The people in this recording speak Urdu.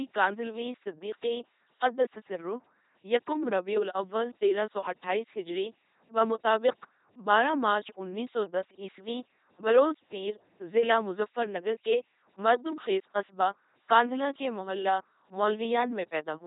کاندھلوی صدیقی قدس سرہ یکم ربیع الاول تیرہ سو اٹھائیس ہجری بمطابق بارہ مارچ انیس سو دس عیسوی بروز پیر ضلع مظفر نگر کے مردم خیز قصبہ کا ندہلہ کے محلہ مولویان میں پیدا